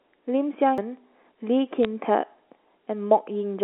Lim Siang Raymond Lee Kin Tat and MoK Ying